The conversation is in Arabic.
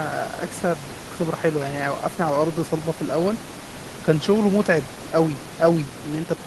انا اكسب خبرة حلوة يعني وقفني على ارض صلبة في الاول كان شغله متعب قوي قوي ان انت